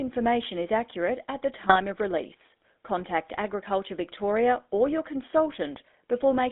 information is accurate at the time of release. Contact Agriculture Victoria or your consultant before